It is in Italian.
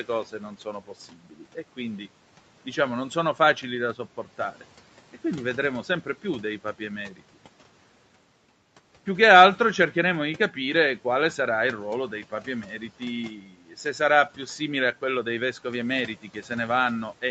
cose non sono possibili e quindi diciamo non sono facili da sopportare e quindi vedremo sempre più dei papi emeriti. Più che altro cercheremo di capire quale sarà il ruolo dei papi emeriti, se sarà più simile a quello dei vescovi emeriti che se ne vanno e